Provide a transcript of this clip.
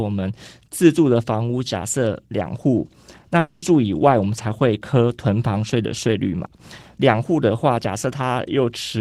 我们自住的房屋，假设两户，那住以外，我们才会科囤房税的税率嘛。两户的话，假设他又持